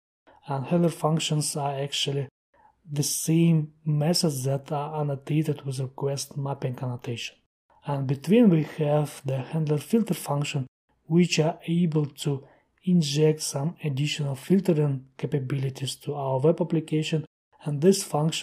and handler functions are actually the same methods that are annotated with request mapping annotation. And between we have the handler filter function which are able to inject some additional filtering capabilities to our web application and these functions